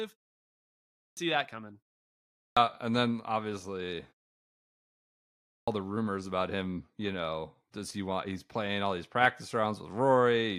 LIV, see that coming. Yeah, and then obviously all the rumors about him. You know, does he want? He's playing all these practice rounds with Rory.